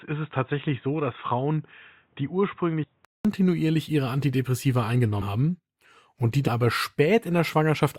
ist es tatsächlich so, dass Frauen, die ursprünglich kontinuierlich ihre Antidepressiva eingenommen haben, und die dann aber spät in der Schwangerschaft